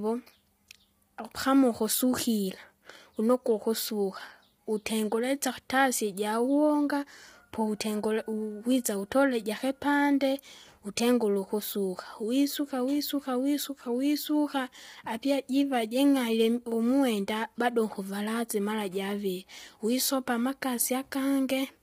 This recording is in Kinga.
au pakamo ukusukira, unokwe ukusuka, utengulesya tasi ijawuunga poutengure uuwisa utole ijakipande. Utengure ukusuka, wisuka wisuka wisuka wisuka! apia jiva jing'alyem umwenda bado ukuva lazima mara javie. Wisopa amakasi akange,